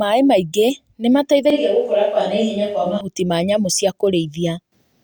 Maĩ maingĩ nĩmateithagia gũkũra kwa naihenya kwa mahuti ma nyamu cia kũrĩithia